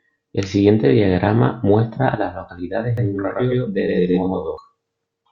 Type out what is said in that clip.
El siguiente diagrama muestra a las localidades en un radio de de Modoc.